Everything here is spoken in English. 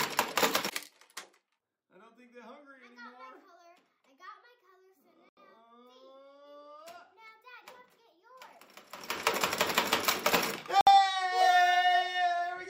I don't think they're hungry I anymore. I got my color. I got my color, so now. Uh, now, Dad, you have to get yours. Hey, there we